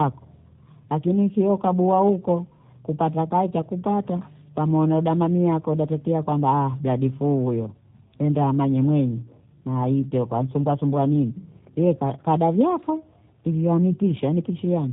akini sio kabuha huko kupata kazi cha kupata kamwona dama mi ako datetea kwamba bladifuu huyo enda amanye mwenye na aite huko asumbua sumbua nini ye ka- kada vyafo hivyo anipisha anipishiani